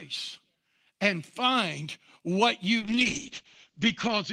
grace and find what you need because